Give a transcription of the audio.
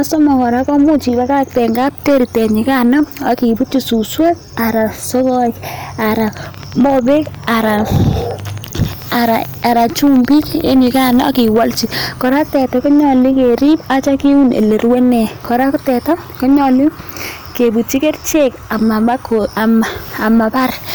somok kora koimuch ibakagte en kapteri tenyigano ak ibutyi suswek anan mobek anan chumbiken yugano ak iwolchi kora teta konyolu kerib ak kityo kiun ole rwe ine. Kora ko teta konyolu kebutyi kerichek amabar